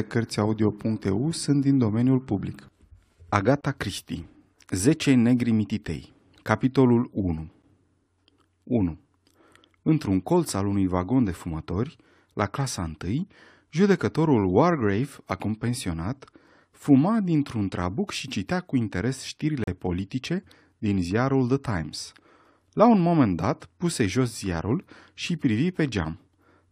Cărțiaudio.eu sunt din domeniul public. Agata Cristi 10 negri mititei Capitolul 1 1. Într-un colț al unui vagon de fumători, la clasa 1, judecătorul Wargrave, acum pensionat, fuma dintr-un trabuc și citea cu interes știrile politice din ziarul The Times. La un moment dat, puse jos ziarul și privi pe geam.